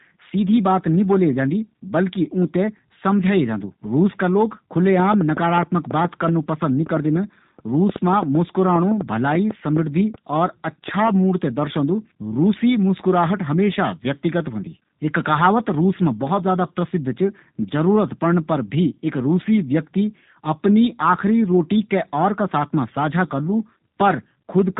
सीधी बात नी बोले जांदी बल्कि ऊँ थें समझाये जांदू। रूस का लोग खुले आम नकारात्मक बात करनू पसंद नी करदिन। रूस मा मुस्कुराणु भलाई, समृद्धि और अच्छा मूड थें दर्शोन्दु। रूसी मुस्कुराहट हमेशा व्यक्तिगत होंदी। एक कहावत रूस मा बहुत ज्यादा प्रसिद्ध च जरूरत पड़न पर भी एक रूसी व्यक्ति अपनी आखिरी रोटी कै और का साथ मा साझा करलु पर खुद